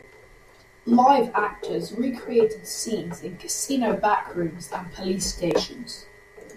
Live actors recreated scenes in casino backrooms and police stations.